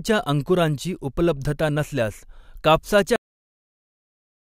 अंकुरांची उपलब्धता नसल्यास कापसाच्या येतात.